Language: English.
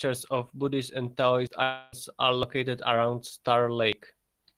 of Buddhist and Taoist idols are located around Star Lake.